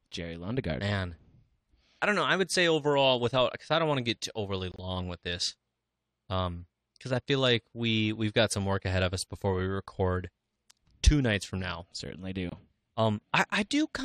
Jerry Lundegaard. Man. I don't know. I would say overall, without because I don't want to get overly long with this, um, because I feel like we we've got some work ahead of us before we record two nights from now. Certainly do. Um, I I do kind